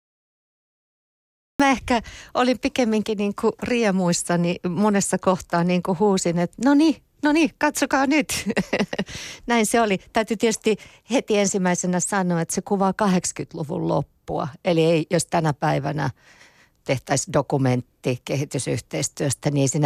jälkeen. mä ehkä olin pikemminkin niin kuin niin monessa kohtaa niin kuin huusin, että no niin, no niin, katsokaa nyt. Näin se oli. Täytyy tietysti heti ensimmäisenä sanoa, että se kuvaa 80-luvun loppua. Eli ei, jos tänä päivänä tehtäisiin dokumentti kehitysyhteistyöstä, niin se